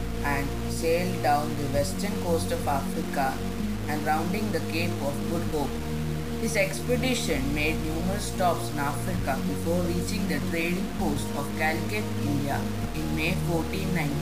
and sailed down the western coast of Africa and rounding the Cape of Good Hope. His expedition made numerous stops in Africa before reaching the trading post of Calicut, India in May 1498.